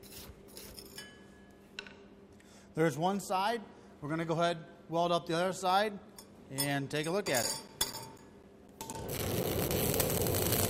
There's one side. We're gonna go ahead, weld up the other side and take a look at it.